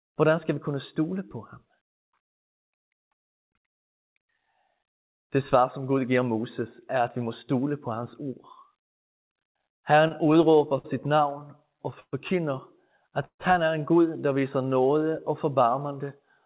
hvordan skal vi kunne stole på ham? Det svar, som Gud giver Moses, er, at vi må stole på hans ord. Herren udråber sit navn og forkinder, at han er en Gud, der viser nåde og forbarmende